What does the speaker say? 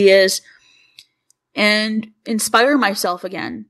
ideas and inspire myself again.